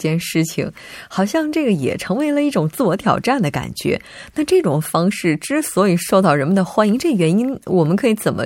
件事情，好像这个也成为了一种自我挑战的感觉。那这种方式之所以受到人们的欢迎，这原因我们可以怎么